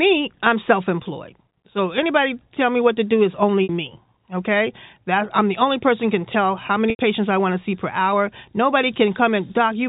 Me, I'm self employed. So anybody tell me what to do is only me. Okay, that I'm the only person can tell how many patients I want to see per hour. Nobody can come and doc. You've